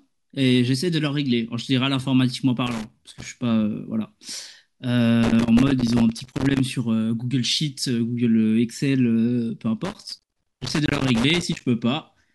Et j'essaie de leur régler, en général informatiquement parlant, parce que je suis pas, euh, voilà. Euh, en mode, ils ont un petit problème sur euh, Google Sheets, euh, Google euh, Excel, euh, peu importe. J'essaie de leur régler, si je peux pas,